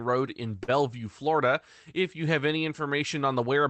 Road in Belleview, Florida. If you have any information on the